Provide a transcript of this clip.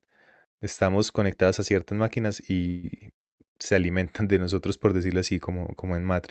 Estamos conectados a ciertas máquinas y se alimentan de nosotros, por decirlo así, como, como en